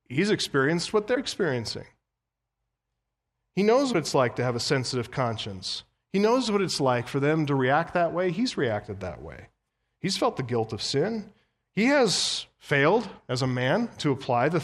he's experienced what experiencing. He knows it's like to have a sensitive conscience. He knows what it's like for them to react that way. He's reacted that way. He's felt the guilt of sin. He has failed as a man to apply the